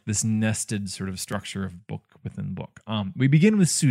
this nested sort of structure of book within book. Um, we begin with Susan.